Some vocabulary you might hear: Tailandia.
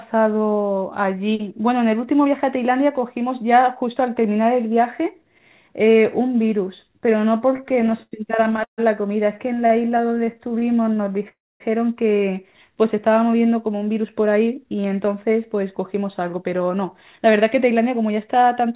pasado allí. Bueno, en el último viaje a Tailandia cogimos ya justo al terminar el viaje eh, un virus, pero no porque nos sentara mal la comida, es que en la isla donde estuvimos nos dijeron que pues se estaba moviendo como un virus por ahí y entonces pues cogimos algo, pero no. La verdad que Tailandia como ya está tan